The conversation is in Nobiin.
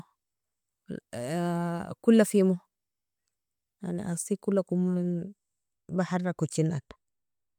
hesitation kolafemo yani asi kolakomon bahara kojinan